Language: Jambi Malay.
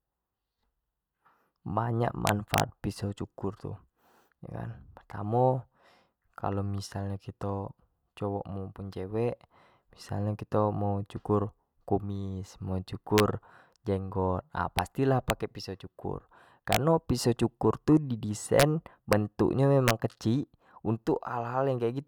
Banyak manfaat nyo piso cukur tu, pertamo kalau missal nyo kito cowok maupun cewek misal nyo kito mau cukur kumis, mau cukur jenggot pasti lah pake pisau cukur, kareno pisau cukur tu di desain bentuk nyo memang kecik untuk hal-hal kek